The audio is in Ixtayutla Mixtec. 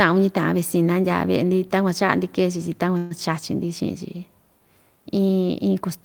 ta'an uñi ta'an vecina ndyaa ve'e‑ndi takuan cha'a‑ndi kee‑chi tyi takuan chachi‑ndi chi'in‑chi iin iin